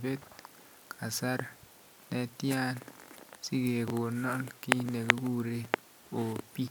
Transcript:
kasar netian sikekonan kit nekikuren op.